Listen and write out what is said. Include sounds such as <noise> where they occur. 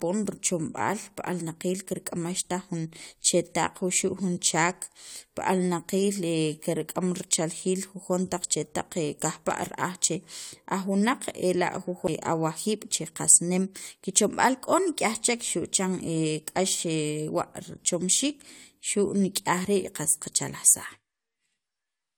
poon richomb'aal pi alnaqiil kirk'amaxtaj jun chetaq wuxu' jun chaak pi alnaqiil <hesitation> kirk'am richaljiil jujon taq chetaq kajpa' ra'aj che aj wunaq ela' jujon awajiib' che qas nem kichomb'aal xu' chan k'ax wa' richomxiik xu' nik'yaj rii' qas qachalajsaj.